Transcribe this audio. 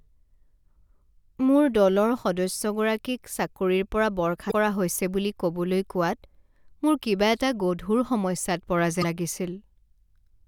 মোৰ দলৰ সদস্যগৰাকীক চাকৰিৰ পৰা বৰ্খাস্ত কৰা হৈছে বুলি ক'বলৈ কোৱাত মোৰ কিবা এটা গধুৰ সমস্যাত পৰা লাগিছিল।